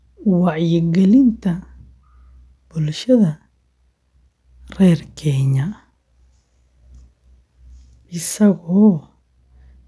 wacyigelinta bulshada reer Kenya, isagoo